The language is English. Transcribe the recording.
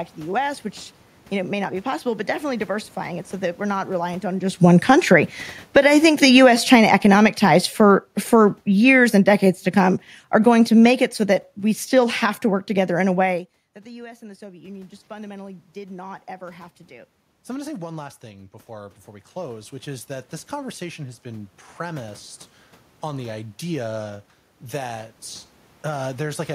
to the US, which, you know, may not be possible, but definitely diversifying it so that we're not reliant on just one country. But I think the US China economic ties for for years and decades to come are going to make it so that we still have to work together in a way that the US and the Soviet Union just fundamentally did not ever have to do. So I'm going to say one last thing before before we close, which is that this conversation has been premised on the idea that uh, there's like